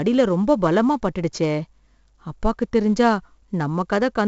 அடில ரொம்ப பலமா பட்டுடுச்சே! அப்பாக்குத் தெரிஞ்சா நம்ம கத